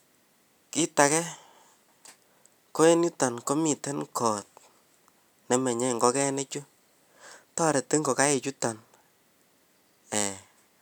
kit age en yuton komiten kot nemenye ingogenik Chu tareti ingokaik chuton